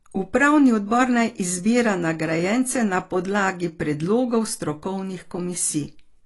Upravni odbor naj izbira nagrajence na podlagi predlogov strokovnih komisij.